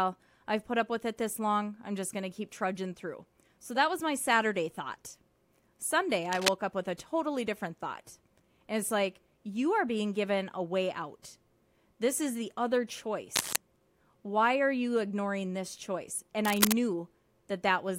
well, I've put up with it this long. I'm just going to keep trudging through. So that was my Saturday thought. Sunday, I woke up with a totally different thought. And it's like, you are being given a way out. This is the other choice. Why are you ignoring this choice? And I knew that that was